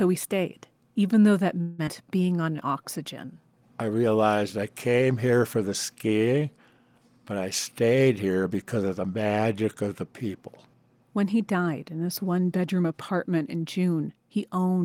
he stayed, even though that meant being on oxygen. I realized I came here for the skiing but I stayed here because of the magic of the people. When he died in this one bedroom apartment in June, he owned